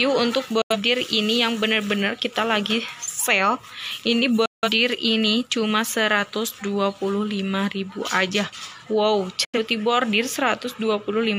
untuk bordir ini yang bener-bener kita lagi sel ini bordir ini cuma 125.000 aja wow ceruti bordir 125.000